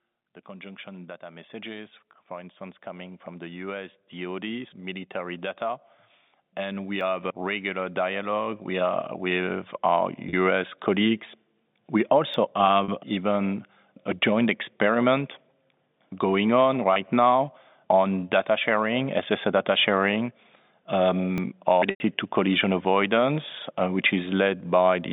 the conjunction data messages, for instance, coming from the US DOD's military data and we have regular dialogue. We are with our US colleagues. We also have even a joint experiment going on right now on data sharing, SSA data sharing, um, related to collision avoidance, uh, which is led by